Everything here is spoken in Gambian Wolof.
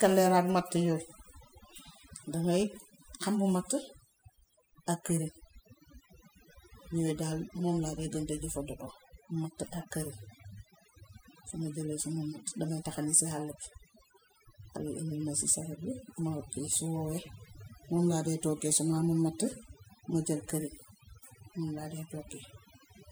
Sikalleer ak matt yi. Damay xamb matt ak këriñ. Yooyu daal moom laa dee gën di jëfandikoo. Matt ak këriñ. Su ma jëlee sama matt dafay taxaniji si hàll bi. Xale yi undil ma si saret yi, ma kii. Su howee, moom laa toggee. Su ma hamul matt, ma jël këriñ. Moom laa dee toggee.